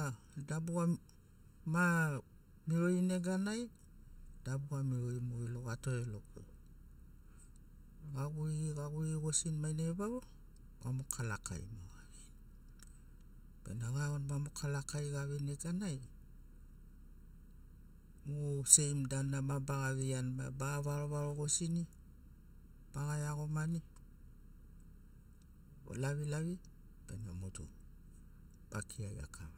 dabuga ma mirori neganai dabuga mirori mogeri logo gatore logorini. Gagurigi gagurigi gosini mainai vauro vamoka lakari ma gaveini. Bena ga iagoni vamoka lakari gaveini neganai mo seim danuna ma baga veiani maia, baga varovaro gosini baga iagomani lavilavi bena motu bakiragia kavana